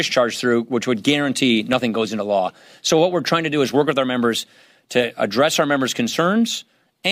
discharge through, which would guarantee nothing goes into law. So, what we're trying to do is work with our members to address our members' concerns